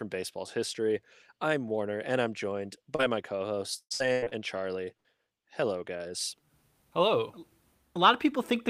from baseball's history. I'm Warner, and I'm joined by my co-hosts Sam and Charlie. Hello, guys. Hello. A lot of people think the